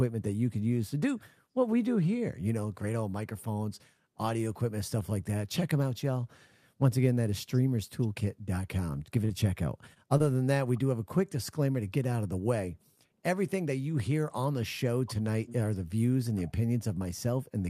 equipment that you could use to do what we do here. You know, great old microphones, audio equipment, stuff like that. Check them out, y'all. Once again, that is streamerstoolkit.com. Give it a check out. Other than that, we do have a quick disclaimer to get out of the way. Everything that you hear on the show tonight are the views and the opinions of myself and the